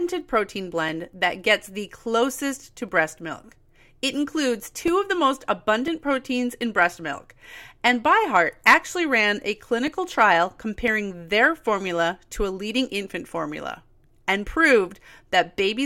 protein blend that gets the closest to breast milk. It includes two of the most abundant proteins in breast milk and ByHeart actually ran a clinical trial comparing their formula to a leading infant formula and proved that babies